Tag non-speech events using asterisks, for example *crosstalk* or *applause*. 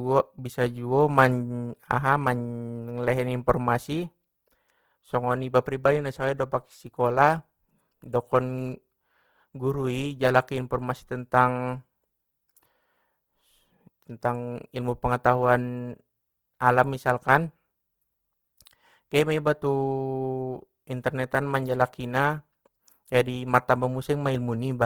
juo- bisa juo man aha man lehen informasi, songon iba pribadi nasakali dompak sikola, idokkon gurui jalaki informasi tentang *hesitation* tentang ilmu pengetahuan alam misalkan, kemaiba tu *hesitation* internetan manjalakina jadi martamba musema ilmu niba,